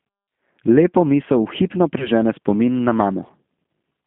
Lepo misel hipno prežene spomin na mamo.